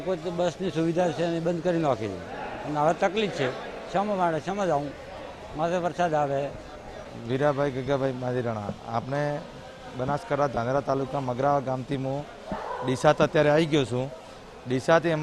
કોઈ બસની સુવિધા છે એ બંધ કરી નાખી અને હવે તકલીફ છે શમા માટે શમા જાઉં માથે વરસાદ આવે વીરાભાઈ ગગાભાઈ માધીરાણા આપણે બનાસકાંઠા ધાનેરા તાલુકા મગરાવા ગામથી હું ડીસાત અત્યારે આવી ગયો છું ડીસાથી